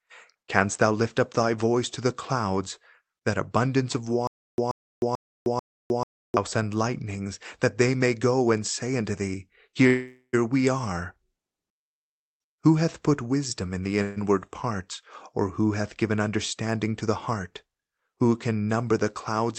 Canst thou lift up thy voice to the clouds? that abundance of waters thou send lightnings, that they may go and say unto thee, Here we are? Who hath put wisdom in the inward parts, or who hath given understanding to the heart? Who can number the clouds